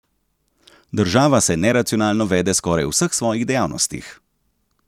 Država se neracionalno vede skoraj v vseh svojih dejavnostih.